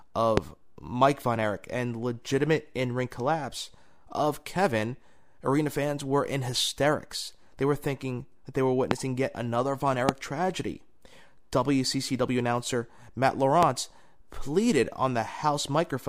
of Mike Von Erich and legitimate in ring collapse of Kevin, arena fans were in hysterics. They were thinking that they were witnessing yet another Von Erich tragedy. WCCW announcer Matt Lawrence pleaded on the house microphone